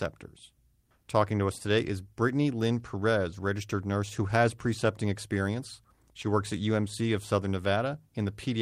preceptors. Talking to us today is Brittany Lynn Perez, registered nurse who has precepting experience. She works at UMC of Southern Nevada in the